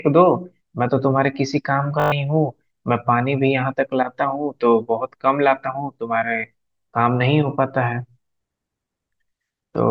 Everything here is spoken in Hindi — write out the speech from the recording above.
दो मैं तो तुम्हारे किसी काम का नहीं हूँ मैं पानी भी यहाँ तक लाता हूँ तो बहुत कम लाता हूँ तुम्हारे काम नहीं हो पाता है